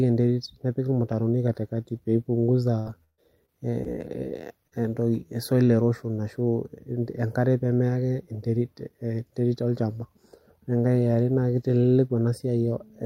enterit nepiki irmutaroni katikati pipunguza ee soil erosion ashu enkare pemeya ake enterit , enterit olchamba. Ore enkae eare keleleku enasiai